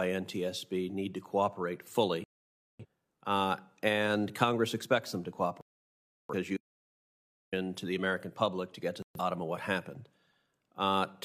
by NTSB need to cooperate fully. Uh, and Congress expects them to cooperate because you to the American public to get to bottom of what happened. Uh,